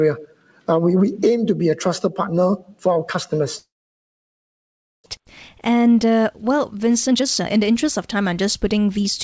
area. Uh, we, we aim to be a trusted partner for our customers. And uh, well, Vincent, just uh, in the interest of time, I'm just putting these